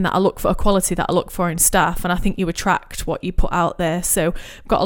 that I look for, a quality that I look for in staff, and I think you attract what you put out there. So, I've got,